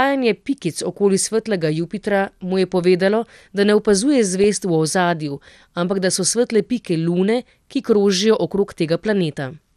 pikic okoli svetlega Jupitra mu je povedalo, da ne opazuje zvezd v ozadju, ampak da so svetle pike lune, ki krožijo okrog tega planeta.